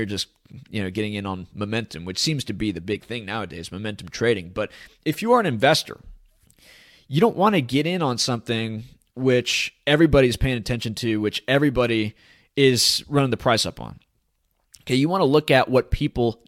you're just, you know, getting in on momentum, which seems to be the big thing nowadays, momentum trading. But if you are an investor, you don't want to get in on something which everybody's paying attention to, which everybody is running the price up on. Okay, you want to look at what people